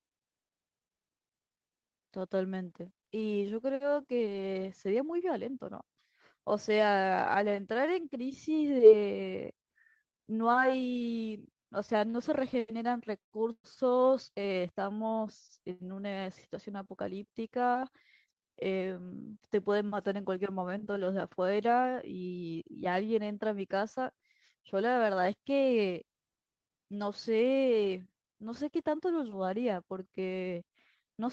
Totalmente. Y yo creo que sería muy violento, ¿no? O sea, al entrar en crisis de no hay, o sea, no se regeneran recursos, eh, estamos en una situación apocalíptica, em, te pueden matar en cualquier momento los de afuera y, y alguien entra a mi casa. Yo la verdad es que no sé, no sé qué tanto lo ayudaría porque... No